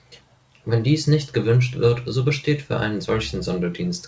Wenn dies nicht gewünscht wird, so besteht für einen solchen Sonderdienst